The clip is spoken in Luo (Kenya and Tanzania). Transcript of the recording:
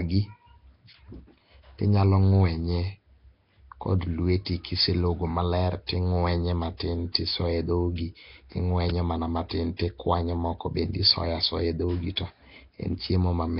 , tinyalo ng'wenye kod lweti kiselogo maler ting'wenye matin tisoye dhogi ing'wenye matin tikwanyo moko bende isoyasoya e dhogi to en chiemo mamit